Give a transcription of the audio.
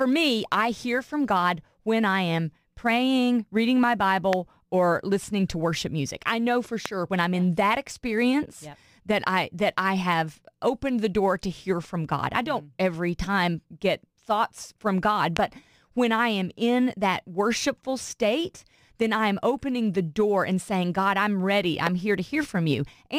for me, I hear from God when I am praying, reading my Bible, or listening to worship music. I know for sure when I'm in that experience yep. that I that I have opened the door to hear from God. I don't mm-hmm. every time get thoughts from God, but when I am in that worshipful state, then I am opening the door and saying, God, I'm ready. I'm here to hear from you.